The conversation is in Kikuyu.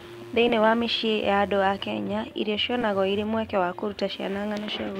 Thĩinĩ wa mĩciĩ ya andũ a Kenya, irio cionagwo irĩ mweke wa kũruta ciana ng'ano cia